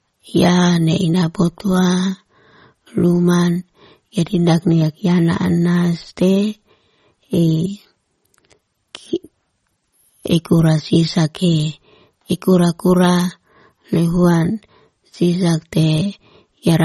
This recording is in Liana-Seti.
Yaa neinaa botuwaa, luman yadindakni yakiyana anna s'tee, ki ekura sisake. Eekura kuraa lihuan siisatee, yaa